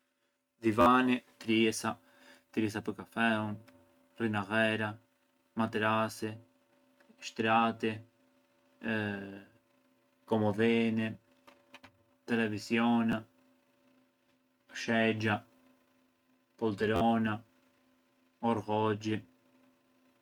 Divani, triesa, triesa pë’ kafeun, rrinaghera, materasi, shtrati, komodhini, televisiona, shexha, poltrona, llorghoxhi,